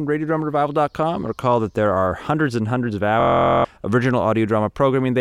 radiodramarevival.com, recall that there are hundreds and hundreds of hours of original audio drama programming